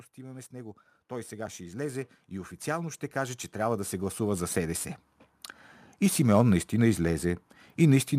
имаме с него, той сега ще излезе и официално ще каже, че трябва да се гласува за СДС». И Симеон наистина излезе и наистина